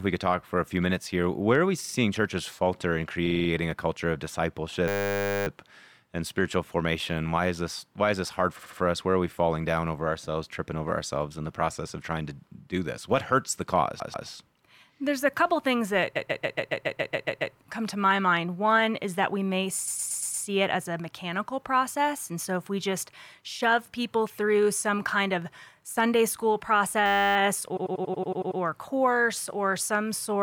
if we could talk for a few minutes here. Where are we seeing churches falter in creating a culture of discipleship? and spiritual formation. Why is this why is this hard for us? Where are we falling down over ourselves, tripping over ourselves in the process of trying to do this? What hurts the cause? There's a couple things that come to my mind. One is that we may see it as a mechanical process. And so if we just shove people through some kind of Sunday school process or course or some sort